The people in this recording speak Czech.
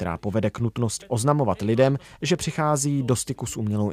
která povede k nutnosti oznamovat lidem, že přichází do styku s umělou